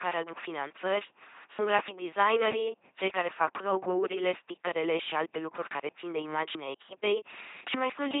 care aduc finanțări, sunt grafic designerii, cei care fac logo-urile, stickerele și alte lucruri care țin de imaginea echipei și mai sunt